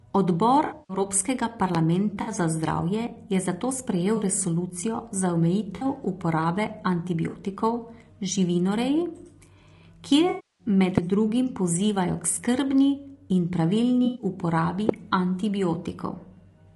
Odbor Evropskega parlamenta za zdravje je zato sprejel resolucijo za omejitev uporabe antibiotikov v živinoreji, kjer med drugim pozivajo k skrbni in pravilni uporabi antibiotikov.